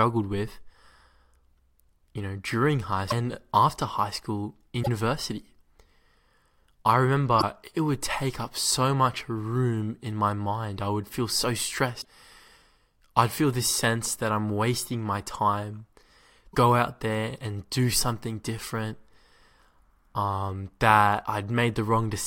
with, you know, during high and after high school in university. I remember it would take up so much room in my mind. I would feel so stressed. I'd feel this sense that I'm wasting my time go out there and do something different, um, that I'd made the wrong